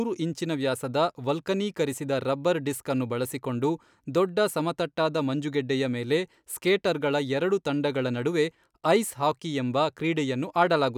ಇಂಚಿನ ವ್ಯಾಸದ ವಲ್ಕನೀಕರಿಸಿದ ರಬ್ಬರ್ ಡಿಸ್ಕ್ ಅನ್ನು ಬಳಸಿಕೊಂಡು, ದೊಡ್ಡ ಸಮತಟ್ಟಾದ ಮಂಜುಗಡ್ಡೆಯ ಮೇಲೆ ಸ್ಕೇಟರ್ಗಳ ಎರಡು ತಂಡಗಳ ನಡುವೆ ಐಸ್ ಹಾಕಿಯೆಂಬ ಕ್ರೀಡೆಯನ್ನು ಆಡಲಾಗುತ್ತದೆ.